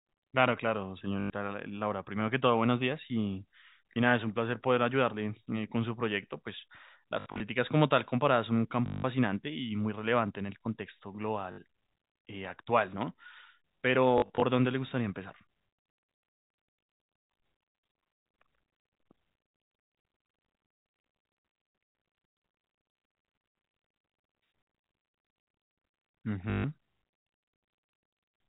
Claro, claro, señorita Laura. Primero que todo, buenos días y, y nada, es un placer poder ayudarle eh, con su proyecto. Pues las políticas como tal comparadas son un campo fascinante y muy relevante en el contexto global eh, actual, ¿no? Pero, ¿por dónde le gustaría empezar? Ujú,